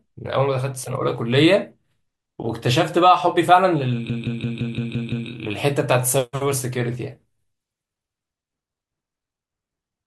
من اول ما دخلت السنه اولى كليه واكتشفت بقى حبي فعلا لل- للحته بتاعت السايبر سيكيورتي